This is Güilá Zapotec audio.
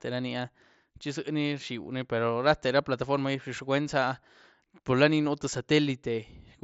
rateranía, chi ziení rzhíeu ni áh, per rate ra plataforma´s chi cwenzá áh, por la ní nú tïé satelité